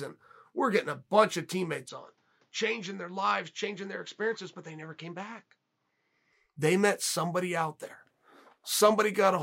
we're getting a bunch of teammates on, changing their lives, changing their experiences, but they never came back. They met somebody out there. Somebody got a